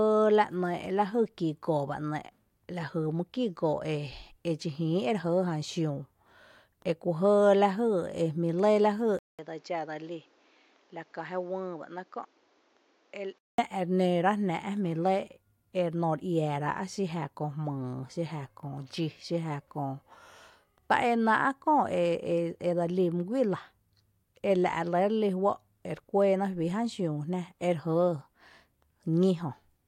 la ‘nɇɇ’ jy kígo bá ‘nɇɇ’, jy kígo edxi ín ere jɇɇ jan xiüü eku jɇɇ lajy e jmíi’ lɇ lajy edse dxá dse lí la kää jé uyy bá ‘nɇɇ’ ko’, ‘ná’ ere nǿǿ ra’ jnⱥⱥ’, e jmí’ lɇ ery noo re iaará’, xí jⱥ köö jmyy, xí jⱥ köö dxi, jä köö, tá e náa’ köö edse lí mý guii lⱥ, ela’ re lɇ re li ere kuɇɇ ná juí ján xiüü jná, ere jɇɇ ñijö.